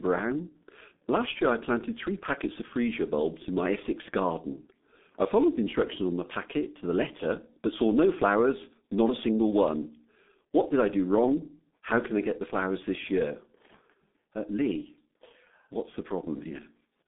Brown. Last year I planted three packets of freesia bulbs in my Essex garden. I followed the instructions on the packet to the letter, but saw no flowers, not a single one. What did I do wrong? How can I get the flowers this year? Uh, Lee, what's the problem here?